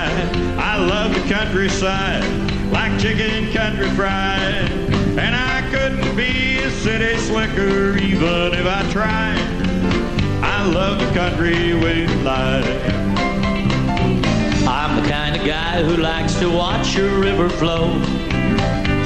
countryfied. I love the countryside like chicken country fried. And I couldn't be city slicker, even if I try. I love the country way life. I'm the kind of guy who likes to watch a river flow,